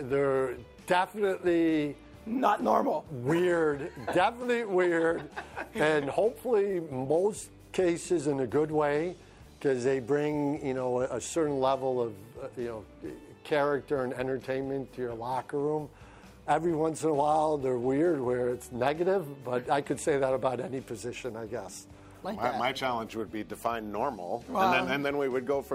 they're definitely not normal. Weird, definitely weird. And hopefully most cases in a good way because they bring, you know, a, certain level of, uh, you know, character and entertainment to your locker room every once in a while they're weird where it's negative, but I could say that about any position, I guess. Like my, my, challenge would be define normal, wow. and, then, and then we would go from